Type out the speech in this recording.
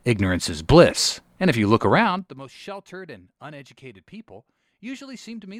ignorance is bliss. And if you look around, the most sheltered and uneducated people usually seem to me